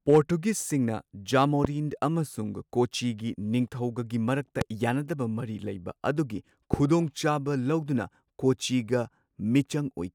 ꯄꯣꯔꯇꯨꯒꯤꯁꯁꯤꯡꯅ ꯖꯥꯃꯣꯔꯤꯟ ꯑꯃꯁꯨꯡ ꯀꯣꯆꯤꯒꯤ ꯅꯤꯡꯊꯧꯒꯒꯤ ꯃꯔꯛꯇ ꯌꯥꯅꯗꯕ ꯃꯔꯤ ꯂꯩꯕ ꯑꯗꯨꯒꯤ ꯈꯨꯗꯣꯡꯆꯥꯕ ꯂꯧꯗꯨꯅ ꯀꯣꯆꯤꯒ ꯃꯤꯆꯪ